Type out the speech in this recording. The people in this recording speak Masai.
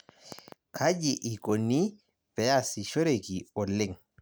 Kaji ikoni peasishoreki oleng'.